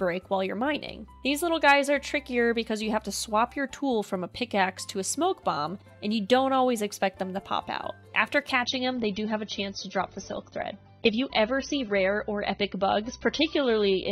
break while you're mining. These little guys are trickier because you have to swap your tool from a pickaxe to a smoke bomb and you don't always expect them to pop out. After catching them, they do have a chance to drop the silk thread. If you ever see rare or epic bugs, particularly